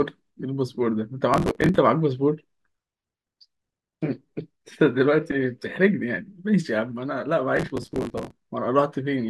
ايه الباسبور ده انت معاك انت معاك باسبور انت دلوقتي بتحرجني يعني ماشي يا عم انا لا معيش باسبور طبعا وانا رحت فين